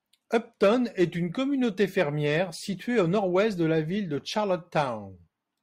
Upton est une communauté fermière, situé au nord-ouest de la ville de Charlottetown.